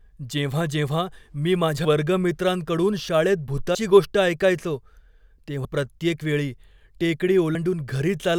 जेव्हा जेव्हा मी माझ्या वर्गमित्रांकडून शाळेत भुताची गोष्ट ऐकायचो तेव्हा प्रत्येक वेळी टेकडी ओलांडून घरी